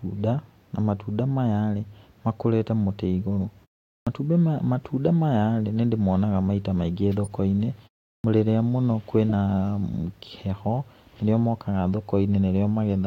matunda na matunda maya rĩ, makũrĩte mũti igũrũ, Matunda maya-rĩ nĩ ndĩmonaga maita maingĩ thoko-inĩ rirĩa mũno kwĩna heho nĩrĩo mokaga thoko-inĩ nĩrĩo magethagwo